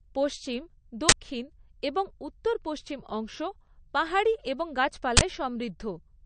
পশ্চিম, দক্ষিণ এবং উত্তর পশ্চিম অংশ পাহাড়ী এবং গাছপালায় সমৃদ্ধ।